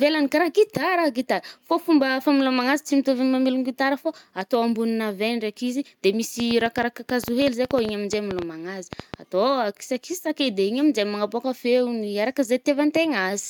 ivelany karaha gitara ah, gitara. Fô fomba a-famelômagna azy tsy mitôvy amy mamelogny gitara fô atô ambonà ave ndraiky izy i, de misy i raha karaha kakazo hely zay koà, i aminje amilômagna azy. Atô akisakisaky e de ignyn aminje manaboàka feony, araka zay itiàvantegna azy.